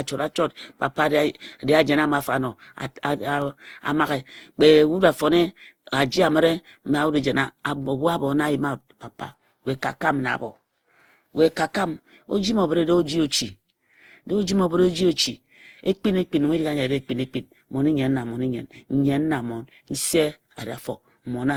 achot-achot papa dee ajene ama afo ano a maghe kpe wut afone aje amire mma e jena ebhu abho na a yima wut papa we ka kam na abho. We ka kam. O jimi obhire de o ji ochi e ekpin nong erik aji e ri e kpina ekpin. Mmon-i-nnyen na mmon-i-nnyem, Nnyen na mmon, Nse a ri afo mmon a